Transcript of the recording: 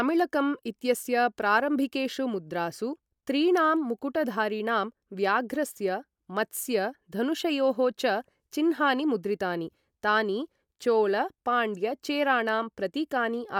तमिळकम् इत्यस्य प्रारम्भिकेषु मुद्रासु त्रीणां मुकुटधारिणां, व्याघ्रस्य, मत्स्य धनुषयोः च चिह्नानि मुद्रितानि, यानि चोल पाण्ड्य चेराणां प्रतीकानि